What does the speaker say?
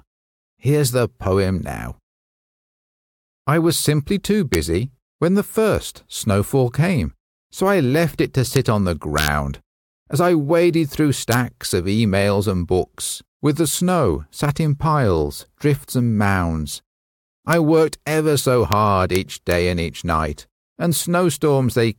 Here's the poem now. I was simply too busy when the first snowfall came, so I left it to sit on the ground. As I waded through stacks of emails and books, with the snow sat in piles, drifts, and mounds, I worked ever so hard each day and each night, and snowstorms they